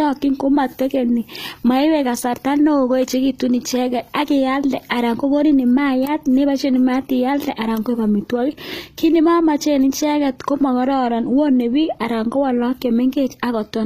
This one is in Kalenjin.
komotekeni moibe kasarta neoo koechekitun icheket ak ialde anan kokonin maiyat neboishen mayat ialde anan ko amitwokik, kiit nemomochen icheket komokororon wonee biik anan kowon look chemeng'ech ak koton.